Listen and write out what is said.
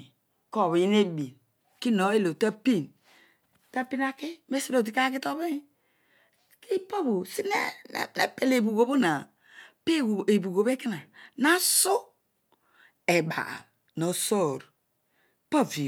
kobhin hebi kiaray olo tabin tabin ai tesiobo odi taki tobtiin kipabho sine pel ebulgh bho ha pe bhughobho ha hasu ebaal ina so̱o̱r paul